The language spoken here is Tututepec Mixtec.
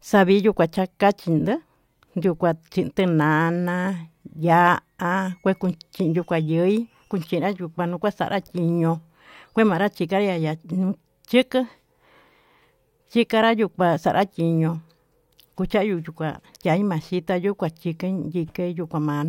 xavixa kuachaká chindá, yuu kua chin tinana ya'á, kue kachín yuka yoí kuchinra yuu kuá kachin na'a chín ño'o kue manrachika yaya ñuu yiká chikanrá chika'a kunra chiño'o, cuchayuu chuu kuá cha'á kai maxhika yuu kuá xhikeín yike'e yumana